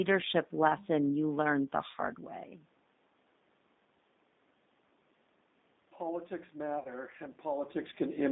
leadership lesson you learned the hard way? Politics matter and politics can